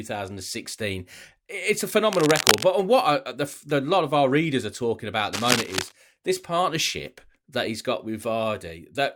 2016. It's a phenomenal record. But what a lot of our readers are talking about at the moment is this partnership that he's got with Vardy that